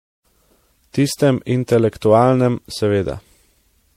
Tistem intelektualnem, seveda.